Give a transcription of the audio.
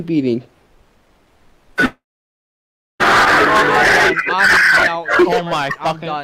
eating. oh my, I'm, oh my I'm fucking.